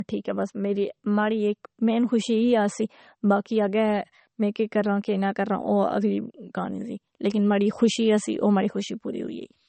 ٹھیک ہے بس میری ماڑی ایک مین خوشی ائ آسی، باقی اگے میں کہ کرناں کہ نہ کرناں او اگلی کہانی زی۔ لیکن ماڑی خوشی اسی او ماڑی خوشی پوری ہوئی